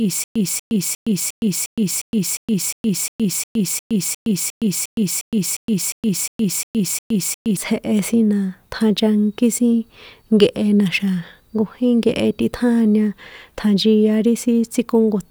tsjehe sin na, ṭjanchankí sin nkehe na̱xa̱ nkójín nkehe tꞌiṭjáña ṭjanchia ri sin tsíkónkotsé